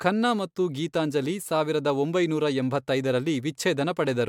ಖನ್ನಾ ಮತ್ತು ಗೀತಾಂಜಲಿ ಸಾವಿರದ ಒಂಬೈನೂರ ಎಂಬತ್ತೈದರಲ್ಲಿ ವಿಚ್ಛೇದನ ಪಡೆದರು.